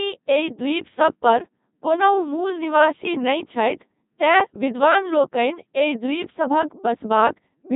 एहि द्वीप सबपर, कोनहु मूल निवासी नहि छथि, तेँ विद्वानलोकनि, एहि द्वीपसभक बसबाक,